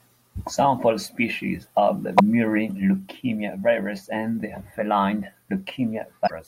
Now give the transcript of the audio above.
Example species are the murine leukemia virus and the feline leukemia virus.